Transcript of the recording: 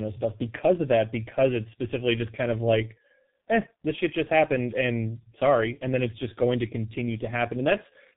stuff because of that, because it's specifically just kind of like, eh, this shit just happened and sorry. And then it's just going to continue to happen. And that's,